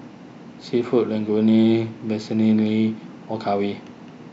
Seafood Linguine Vermicelli Okayu